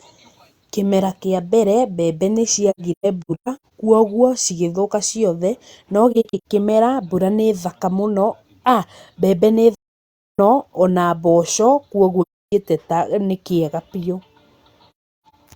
Kĩmera kĩa mbere, mbembe nĩciagire mbura, kwoguo, cigĩthũka ciothe, no gĩkĩ kĩmera, mbura nĩ thaka mũno, a mbembe nĩ mũno, ona mboco, kwoguo ndingĩteta nĩ kĩega biũ.